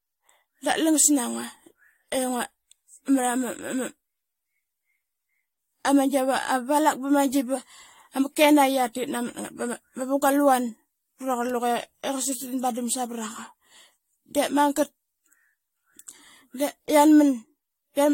Da langas nangua mrama valak i ama kenaqi qiatit namat ngat bama ma vu qualuva braquarl luge quasik tan bandam savraqa. De magat da yanman ba yan